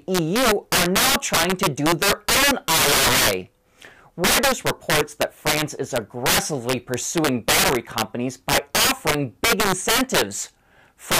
EU are now trying to do their own IRA. Reuters reports that France is aggressively pursuing battery companies by offering big incentives. French